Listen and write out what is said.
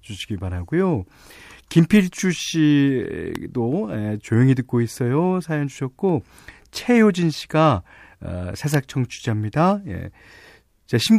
주시기 바라고요. 김필주 씨도 예, 조용히 듣고 있어요. 사연 주셨고, 최효진 씨가 어, 새싹 청취자입니다. 예. 자, 신부